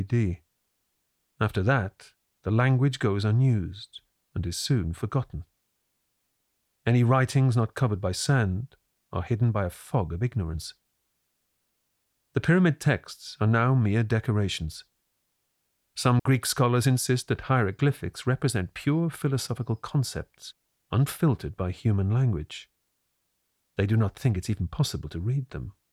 AD. After that, the language goes unused and is soon forgotten. Any writings not covered by sand are hidden by a fog of ignorance. The pyramid texts are now mere decorations. Some Greek scholars insist that hieroglyphics represent pure philosophical concepts, unfiltered by human language. They do not think it's even possible to read them.